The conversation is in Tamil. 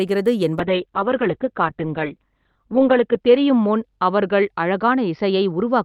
என்பதை அவர்களுக்குக் காட்டுங்கள், உங்களுக்குத் தெரியும் முன் அவர்கள் அழகான இசையை